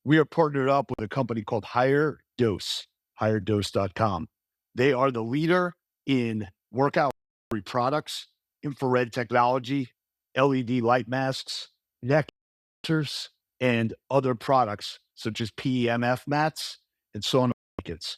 We are partnered up with a company called Higher Dose higherdose.com. They are the leader in workout products, infrared technology, LED light masks, neck enhancers, and other products such as PEMF mats and sauna blankets.